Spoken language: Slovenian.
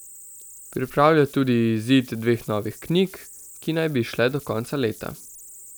Pripravlja tudi izid dveh novih knjig, ki naj bi izšle do konca leta.